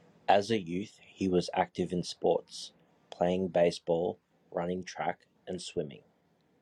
As a youth he was active in sports, playing baseball, running track and swimming.